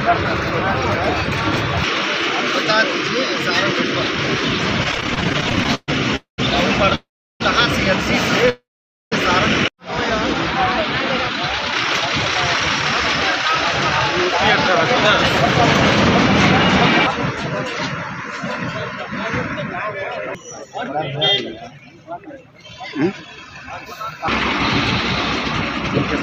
बता दीजिए सारा पड़ता सी एम सी से सारा Thank you. अच्छे से